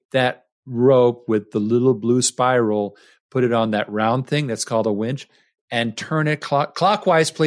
that rope with the little blue spiral, put it on that round thing that's called a winch, and turn it clock- clockwise,